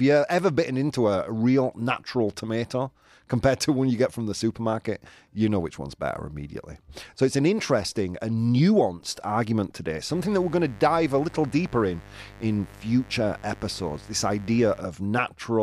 you're ever bitten into a real natural tomato compared to one you get from the supermarket, you know which one's better immediately. So it's an interesting and nuanced argument today, something that we're going to dive a little deeper in in future episodes. This idea of natural